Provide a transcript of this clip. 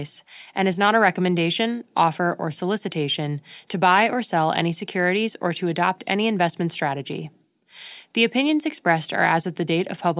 and is not a recommendation, offer, or solicitation to buy or sell any securities or to adopt any investment strategy. The opinions expressed are as of the date of